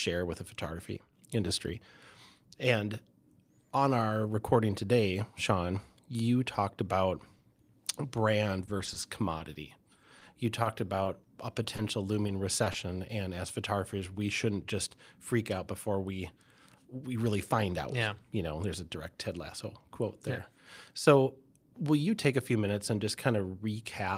share with the photography industry. And on our recording today, Sean, you talked about brand versus commodity. You talked about a potential looming recession, and as photographers, we shouldn't just freak out before we we really find out. Yeah. You know, there's a direct Ted Lasso quote there. Yeah. So, will you take a few minutes and just kind of recap